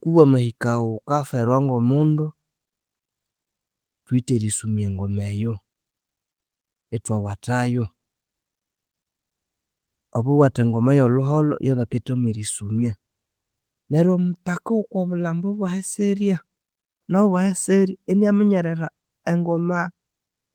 bwamahika wukaferwa ngomundu thuwithe erisumya engoma eyo ithwawathayo. Obuwatha engoma eyolhuholho yabaketha mwerisumya, neryo omuthaka owokobulhambu bwehisirya, nowahisirya inaminyerera engoma